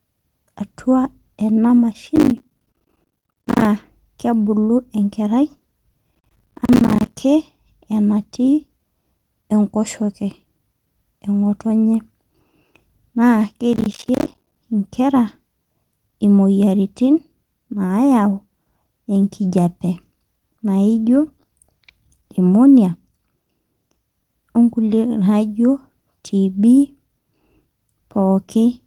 atua ena mashini naa kebulu enkerai enaa ake enatii enkoshoke eng'otonye naa kerishiie inkera imoyiaritin nayau enkijiape naijio pneumonia onkulie naijio TB pooki